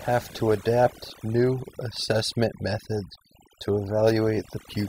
have to adapt new assessment methods to evaluate the